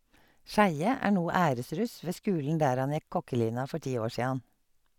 Skeie er no æresruss ved skulen der han gjekk kokkelina for ti år sidan.